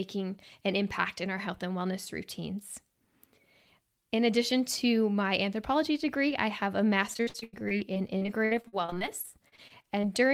making an impact in our health and wellness routines. In addition to my anthropology degree, I have a master's degree in integrative wellness. And